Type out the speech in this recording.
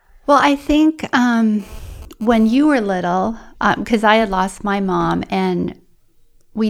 Well, I think um, when you were little, because um, I had lost my mom and we